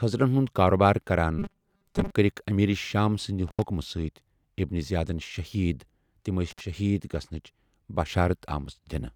خضرن ہُنٛد کاروبار کران تم کرکھ امیر شام سند حکمہ سٟتؠ ابن زیادن شہید تم اسی شہید گژھنچ بشارت آمژ دنہ